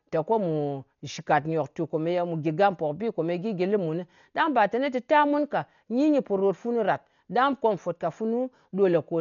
tè ko mù yei shɨ kàt nyòktu kòmeye, shɨ jɨ gam pò kɨ bi kòmeye gyɨ lɨ mun. Ɗang bà teni tɨta mun ka. Dɨde nyɨ pò ròt fùnu ràt, ɗang kòm fwòt ka funu, ɗo lē kòme